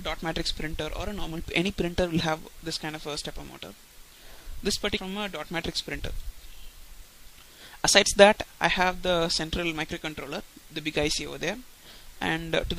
dot matrix printer or a normal any printer will have this kind of a stepper motor this particular from a dot matrix printer aside that I have the central microcontroller the big IC over there and uh, to